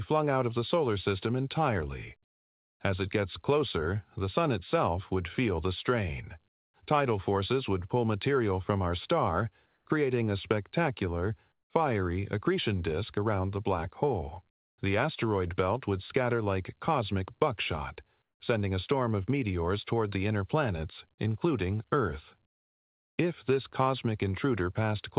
flung out of the solar system entirely. As it gets closer, the Sun itself would feel the strain. Tidal forces would pull material from our star, creating a spectacular, fiery accretion disk around the black hole. The asteroid belt would scatter like cosmic buckshot, sending a storm of meteors toward the inner planets, including Earth. If this cosmic intruder passed